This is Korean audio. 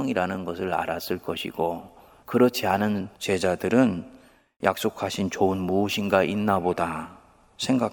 성령이라는 것을 알았을 것이고, 그렇지 않은 제자들은 약속하신 좋은 무엇인가 있나 보다 생각했을